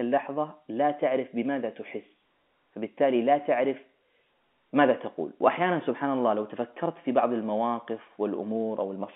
اللحظة لا تعرف بماذا تحس فبالتالي لا تعرف ماذا تقول وأحيانا سبحان الله لو تفكرت في بعض المواقف والأمور أو